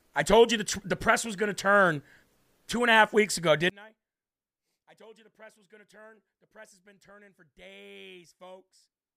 I told you the, the press was going to turn two and a half weeks ago, didn't I? I told you the press was going to turn. The press has been turning for days, folks.